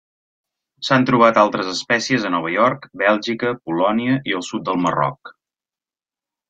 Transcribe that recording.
S'han trobat altres espècies a Nova York, Bèlgica, Polònia i el sud del Marroc.